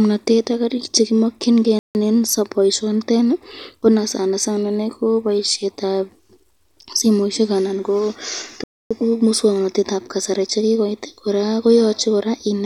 Ngomnatet ak karit chekiboisyen eng boisyoniteni ,ko boisyetab simoisyek anan miswoknotetab kasari chekikoito ,koraa koyoche inai